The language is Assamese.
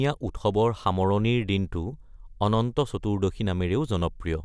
উৎসৱৰ সামৰণিৰ দিনটো অনন্ত চতুৰ্দশী নামেৰেও জনপ্ৰিয়।